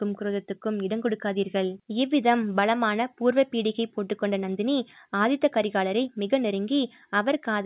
குரோதத்துக்கும் இடம் கொடுக்காதீர்கள் இவ்விதம் பலமான பூர்வ பீடிகை போட்டுக்கொண்ட நந்தினி ஆதித்த கரிகாலரை மிக நெருங்கி அவர்